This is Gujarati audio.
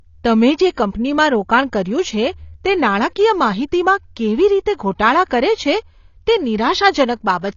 તમે જે કંપનીમાં રોકાણ કર્યું છે તે નાણાકીય માહિતીમાં કેવી રીતે ગોટાળા કરે છે તે નિરાશાજનક બાબત